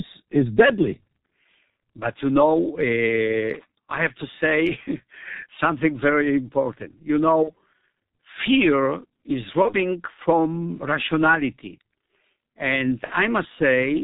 is deadly. But you know, uh, I have to say something very important. You know, fear is robbing from rationality. And I must say